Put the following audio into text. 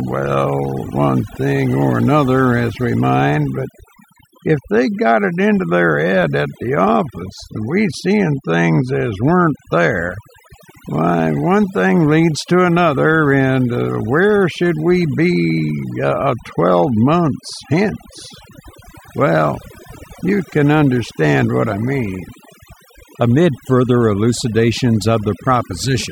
well, one thing or another as we mind, but if they got it into their head at the office and we seeing things as weren't there, why, one thing leads to another, and uh, where should we be uh, uh 12 months hence? Well, you can understand what I mean. Amid further elucidations of the proposition,